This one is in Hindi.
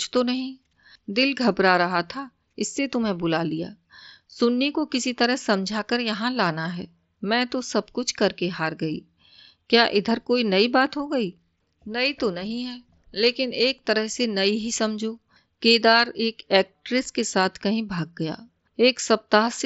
तो नहीं दिल घबरा रहा था इससे तुम्हें तो बुला लिया सुन्नी को किसी तरह समझाकर यहाँ लाना है मैं तो सब कुछ करके हार गई क्या इधर कोई नई बात हो गई नई तो नहीं है लेकिन एक तरह से नई ही समझो केदार एक एक्ट्रेस के साथ कहीं भाग गया एक सप्ताह से